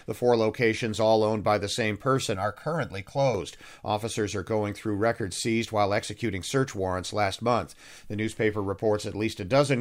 The four locations, all owned by the same person, are currently closed. Officers are going through records seized while executing search warrants last month. The newspaper reports at least a dozen